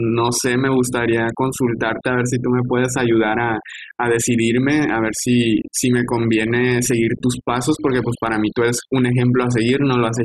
no sé, me gustaría consultarte a ver si tú me puedes ayudar a, a decidirme, a ver si, si me conviene seguir tus pasos, porque pues para mí tú eres un ejemplo a seguir, ¿no? Lo has